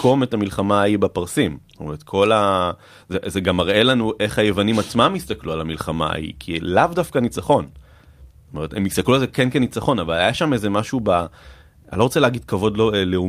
את המלחמה ההיא בפרסים. זאת אומרת, כל ה... זה, זה גם מראה לנו איך היוונים עצמם הסתכלו על המלחמה ההיא, כי לאו דווקא ניצחון. זאת אומרת, הם הסתכלו על זה כן כניצחון, כן, אבל היה שם איזה משהו ב... אני לא רוצה להגיד כבוד לא, אה, לאומי,